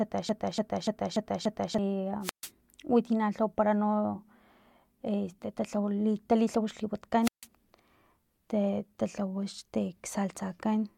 witi nalhawapara no talixawapara xliwatkan este talhawa xte ksalsa kan